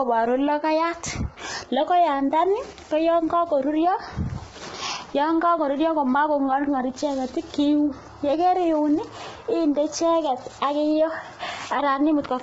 koboru logoyat. Logoyandani koyon kagoruryo komakong'orng'or icheget kiun. Ye keriun inde icheget ak iyoo anan iib koba